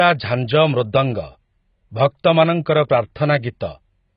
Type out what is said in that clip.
ଝାଞ୍ଜ ମୃଦଙ୍ଗ, ଭକ୍ତମାନଙ୍କର ପ୍ରାର୍ଥନା ଗୀତ,